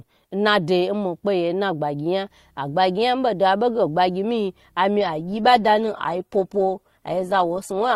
nna de mi kpeye na gbagye ya mi bodaba boge bgbagyi miyi azhi agy bada a pwo pwo aya